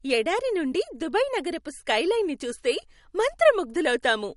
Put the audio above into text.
ఎడారి నుండి దుబాయ్ నగరపు స్కైలైన్ని చూస్తే మంత్రముగ్దులవుతాము.